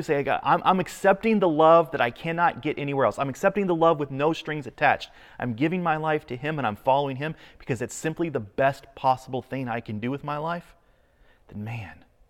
say, I'm, I'm accepting the love that I cannot get anywhere else, I'm accepting the love with no strings attached, I'm giving my life to Him and I'm following Him because it's simply the best possible thing I can do with my life, then man,